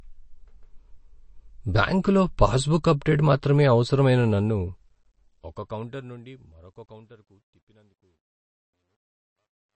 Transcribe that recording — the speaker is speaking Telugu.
బ్యాంకులో పాస్‌‌బుక్‌ అప్డేట్ మాత్రమే అవసరమైన నన్ను ఒక కౌంటర్ నుండి మరొక కౌంటర్‌కు తిప్పినందుకు నేను చాలా